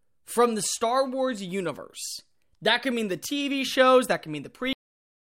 from the Star Wars universe. That could mean the TV shows, that could mean the prequels, that